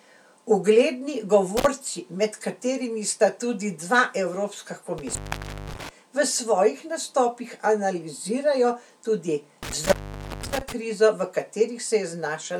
Ugledni govorci, med katerimi sta tudi dva evropska v svojih nastopih analizirajo tudi krizo, v kateri se je znašla